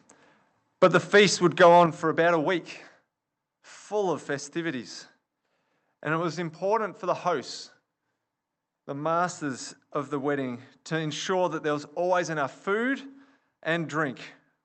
But the feast would go on for about a week, full of festivities. And it was important for the hosts, the masters of the wedding, to ensure that there was always enough food and drink